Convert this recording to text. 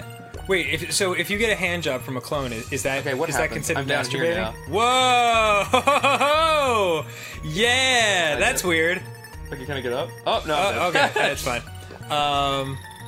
Wait, if, so if you get a hand job from a clone, is, is that okay, what is that considered I'm masturbating? Whoa! yeah, that's weird. Like you kind of get up? Oh no. Oh, okay, that's fine. Um,